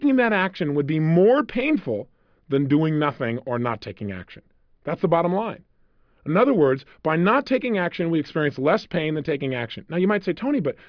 that action would be more painful than doing nothing or not taking action. That's the bottom line. In other words, by not taking action, we experience less pain than taking action. Now, you might say, Tony, but